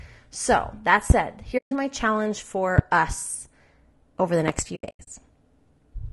So, that said, here's my challenge for us over the next few days.